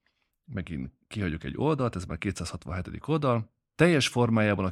Megint kihagyjuk egy oldalt, ez már 267. oldal. Teljes formájában a